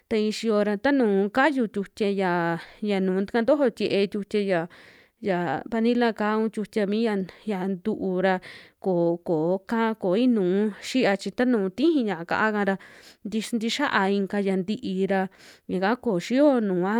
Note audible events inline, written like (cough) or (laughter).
ta i'i xiyo ra ta nuu kayu tiutia ya, ya nu takantojo tie tiutia ya, ya panila'ka un tiutia ya miya ya ntu'u ra ko, ko (hesitation) koka koo inuu xiia chi tanu tiji ña'a ka'a kara tix- tisinti xiaa ikan ya ntií ra yaka kuxio nuaka,